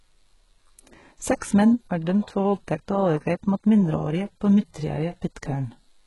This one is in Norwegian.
Seks menn er dømt for voldtekt og overgrep mot mindreårige på mytteri-øya Pitcairn.